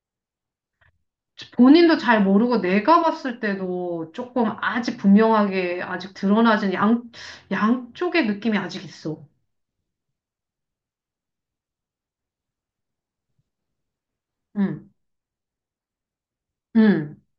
본인도 잘 모르고 내가 봤을 때도 조금 아직 분명하게 아직 드러나진 양, 양쪽의 느낌이 아직 있어. 응, 응,